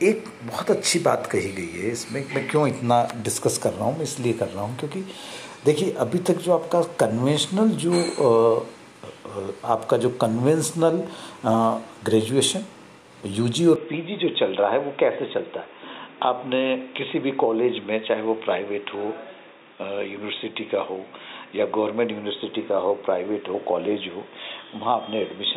एक बहुत अच्छी बात कही गई है इसमें मैं क्यों इतना डिस्कस कर रहा हूँ मैं इसलिए कर रहा हूँ क्योंकि देखिए अभी तक जो आपका कन्वेंशनल जो आपका जो कन्वेंशनल ग्रेजुएशन यूजी और पीजी जो चल रहा है वो कैसे चलता है आपने किसी भी कॉलेज में चाहे वो प्राइवेट हो यूनिवर्सिटी का हो या गवर्नमेंट यूनिवर्सिटी का हो प्राइवेट हो कॉलेज हो वहाँ आपने एडमिशन